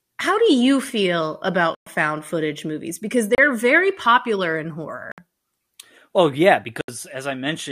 how do you feel about found footage movies because they're very popular in horror Oh yeah, because as I mentioned